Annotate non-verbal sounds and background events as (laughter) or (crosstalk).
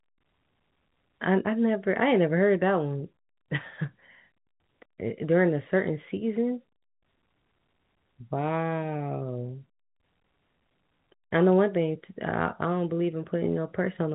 I, I never, I ain't never heard that one. (laughs) Eh, During a certain season? Wow. I know one thing, t- I, I don't believe in putting your purse on